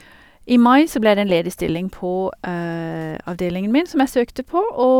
I mai så ble det en ledig stilling på avdelingen min, som jeg søkte på, og